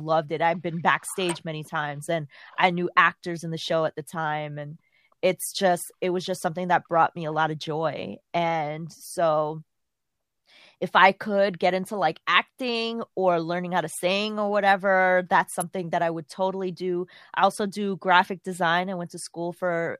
loved it. I've been backstage many times and I knew actors in the show at the time and it's just it was just something that brought me a lot of joy. And so if I could get into like acting or learning how to sing or whatever, that's something that I would totally do. I also do graphic design. I went to school for